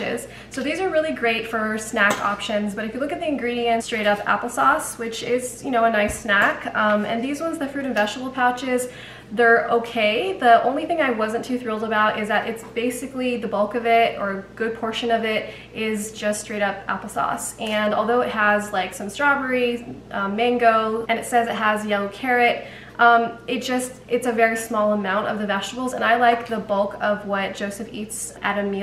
So these are really great for snack options, but if you look at the ingredients, straight up applesauce, which is, you know, a nice snack. Um, and these ones, the fruit and vegetable pouches, they're okay. The only thing I wasn't too thrilled about is that it's basically the bulk of it or a good portion of it is just straight up applesauce. And although it has like some strawberry, um, mango, and it says it has yellow carrot, um, it just, it's a very small amount of the vegetables and I like the bulk of what Joseph eats at a meal